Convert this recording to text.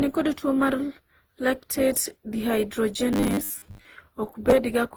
nikod tuo mar lactate dehydrogenase ok bedga